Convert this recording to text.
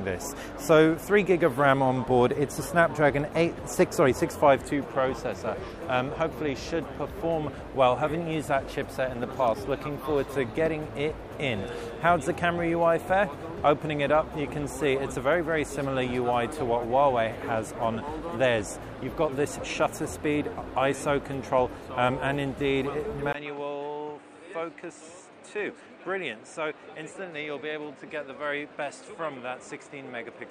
this. So 3 gig of RAM on board, it's a Snapdragon 8, 6, sorry, 652 processor. Um, hopefully should perform well. Haven't used that chipset in the past. Looking forward to getting it in. How does the camera UI fare? Opening it up, you can see it's a very, very similar UI to what Huawei has on theirs. You've got this shutter speed, ISO control, um, and indeed manual Focus 2. Brilliant. So instantly you'll be able to get the very best from that 16 megapixel